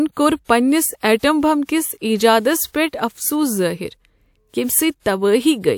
کوٚر پننس atom bomb کِس ایجادس پیٹھ افسوس ظاہر یمہِ سٕتۍ تبٲہی گیہ